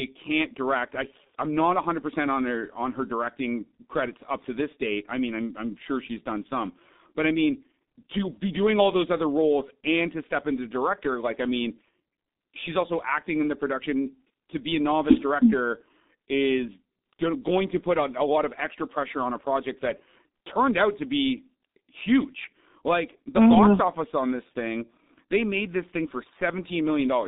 can't direct. I I'm not 100 percent on her on her directing credits up to this date. I mean, I'm I'm sure she's done some, but I mean to be doing all those other roles and to step into director, like I mean, she's also acting in the production. To be a novice director is going to put a lot of extra pressure on a project that turned out to be huge. Like the mm-hmm. box office on this thing, they made this thing for $17 million,